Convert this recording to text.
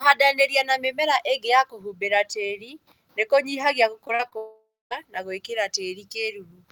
Kũhandanĩria na mĩmera ĩngĩ ya kũhumbĩra tĩri nĩkũnyihagia gũkũra kwa na gwĩkĩra tĩri kĩruru